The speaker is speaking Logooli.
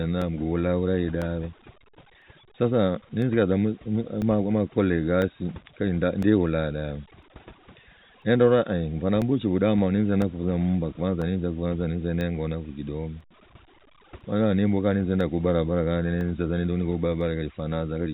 gwine mbuula bulahi dabe. Sasa ninzia wa khumala khukola egasi, kali ndiibulaa dabe, nendola nyona mbu chi budamanu njendaku tza mumba kwanza ninzia ningonakho kidogo abweni hao nimbuka ninzendaku khubarabara kondi niinza tsa kubarabara kalifwana tza gali,